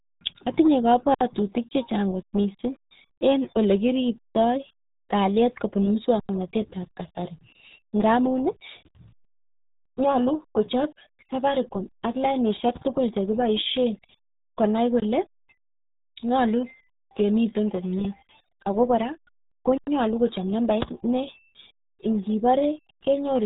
Atinye kabwatutik chechang kot mising en olekiribtoi kaliet kobun muswaknatet ab kasari ngab ngamun nyalu kochob Safaricom ak lainishek tugul chekibaishen konai Kole nyalu kemiten komie ako koraa konyalu kochap nambait ne ingibare